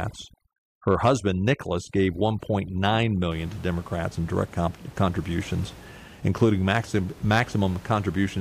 Her husband Nicholas gave 1.9 million to Democrats in direct comp- contributions, including maxim- maximum contributions